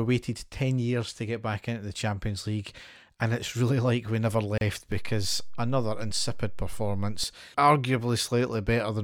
waited 10 years to get back into the Champions League, and it's really like we never left because another insipid performance, arguably slightly better than